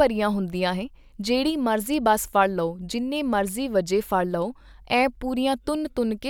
ਭਰੀਆ ਹੁੰਦੀਆਂ ਹੈ ਜਿਹੜੀ ਮਰਜ਼ੀ ਬੱਸ ਫੜ ਲਉ ਜਿੰਨੇ ਮਰਜ਼ੀ ਵਜੇ ਫੜ ਲਉ ਐਂ ਪੂਰੀਆਂ ਤੁੰਨ ਤੁੰਨ ਕੇ